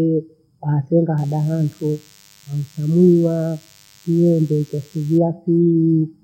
hathenga hada hantwe hamsamiilwa. Kiwembe chashivia kii,